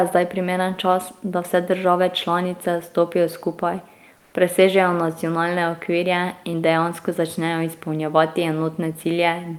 zdaj primeren čas, da vse države članice stopijo skupaj, presežejo nacionalne okvire in dejansko začnejo izpolnjevati enotne cilje